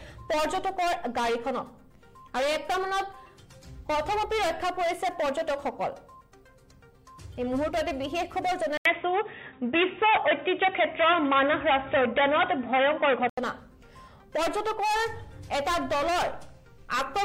পৰ্যটকৰ গাড়ীখনক আৰু এটা মানত কথমপি ৰক্ষা পৰিছে পৰ্যটকসকল এই মুহূৰ্ততে বিশেষ খবৰ জনাই আছো বিশ্ব ঐতিহ্য ক্ষেত্ৰৰ মানস ৰাষ্ট্ৰীয় উদ্যানত ভয়ংকৰ ঘটনা পৰ্যটকৰ এটা দলৰ আক্ৰমণৰ